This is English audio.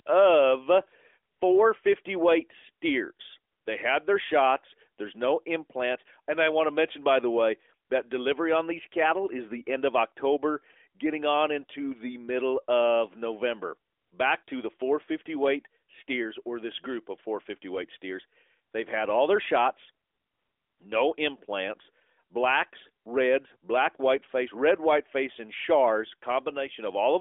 of 450 weight steers they had their shots. There's no implants. And I want to mention, by the way, that delivery on these cattle is the end of October, getting on into the middle of November. Back to the 450 weight steers or this group of 450 weight steers. They've had all their shots, no implants, blacks, reds, black, white face, red, white face, and shars, combination of all of